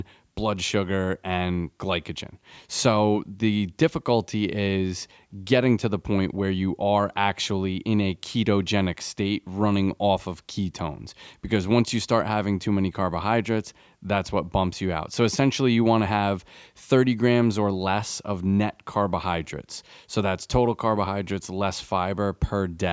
blood sugar, and glycogen. So the difficulty is getting to the point where you are actually in a ketogenic state running off of ketones. Because once you start having too many carbohydrates, that's what bumps you out. So essentially, you want to have 30 grams or less of net carbohydrates. So that's total carbohydrates less fiber per